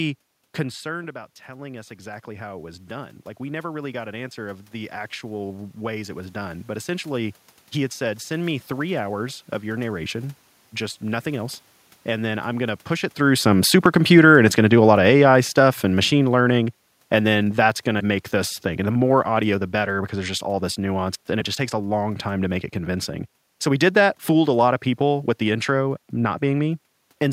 concerned about telling us exactly how it was done. Like, we never really got an answer of the actual ways it was done. But essentially, he had said, Send me three hours of your narration, just nothing else. And then I'm going to push it through some supercomputer and it's going to do a lot of AI stuff and machine learning. And then that's going to make this thing. And the more audio, the better because there's just all this nuance and it just takes a long time to make it convincing. So we did that, fooled a lot of people with the intro, not being me. And